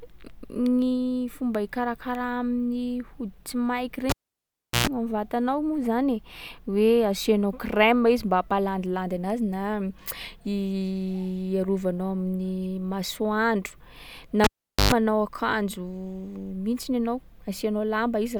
Gny fomba hikarakaraha amin’ny hoditsy maiky am'vatanao moa zany e, hoe asiànao crème izy mba hampalandilandy anazy na i iarovanao amin’ny masoandro. Na manao akanjo mihitsiny anao, asiànao lamba izy,